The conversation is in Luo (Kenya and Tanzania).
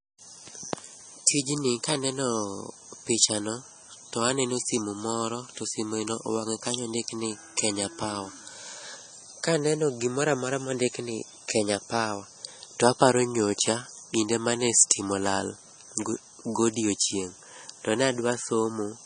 Tijni kaneno pichano, to aneno simu moro. To simeno wang'e kanyo ondikni Kenya Power. Kaneno gimoramora mondikni Kenya Power, toaparo nyocha kinde mane stima olal godiochieng' to nadwa somo